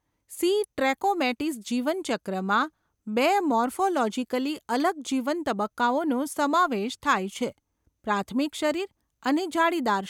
C. Trachomatis જીવન ચક્રમાં બે મોર્ફોલોજિકલી અલગ જીવન તબક્કાઓનો સમાવેશ થાય છે, પ્રાથમિક શરીર અને જાળીદાર